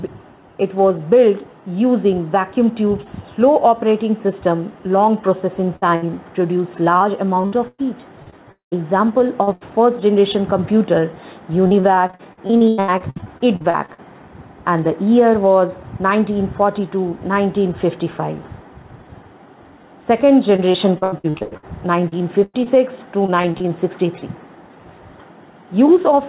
it was built using vacuum tubes, slow operating system, long processing time, produced large amount of heat. The example of first generation computer UNIVAC, ENIAC, EDVAC and the year was 1942-1955. Second generation computer 1956 to 1963. Use of